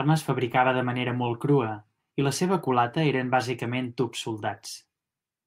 L'arma es fabricava de manera molt crua, i la seva culata eren bàsicament tubs soldats.